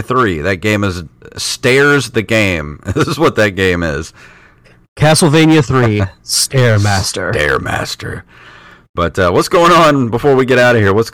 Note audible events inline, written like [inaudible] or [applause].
3. That game is stairs the game. [laughs] This is what that game is. Castlevania 3 [laughs] Stairmaster. Stairmaster. But uh, what's going on before we get out of here? What's